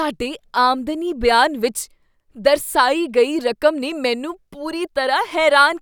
ਸਾਡੇ ਆਮਦਨੀ ਬਿਆਨ ਵਿੱਚ ਦਰਸਾਈ ਗਈ ਰਕਮ ਨੇ ਮੈਨੂੰ ਪੂਰੀ ਤਰ੍ਹਾਂ ਹੈਰਾਨ